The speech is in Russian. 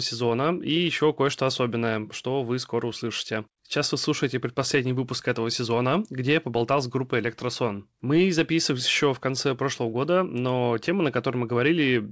сезона и еще кое-что особенное, что вы скоро услышите. Сейчас вы слушаете предпоследний выпуск этого сезона, где я поболтал с группой «Электросон». Мы записывались еще в конце прошлого года, но тема, на которой мы говорили,